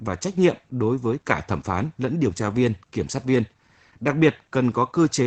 và trách nhiệm đối với cả thẩm phán lẫn điều tra viên, kiểm sát viên. Đặc biệt cần có cơ chế